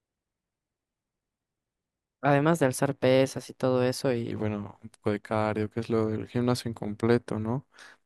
Además de alzar pesas y todo eso y bueno, un poco de cardio, que es lo del gimnasio incompleto, ¿no?